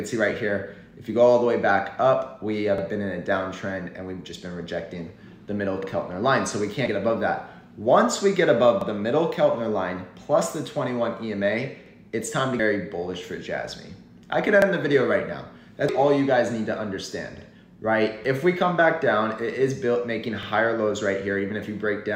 see right here, if you go all the way back up, we have been in a downtrend and we've just been rejecting the middle Keltner line. So we can't get above that. Once we get above the middle Keltner line plus the 21 EMA, it's time to very bullish for Jasmy. I could end the video right now. That's all you guys need to understand, right? If we come back down, it is built making higher lows right here, even if you break